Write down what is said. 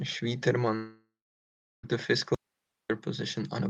Schwieterman the Fiscal Position